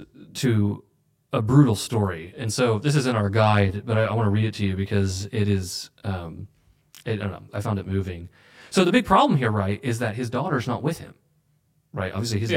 to a brutal story. And so this is in our guide, but I, I want to read it to you because it is, um, it, I don't know, I found it moving. So the big problem here, right, is that his daughter's not with him, right? Obviously, his yeah,